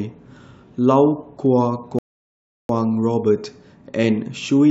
Lau Kuo Kwong Robert and Shui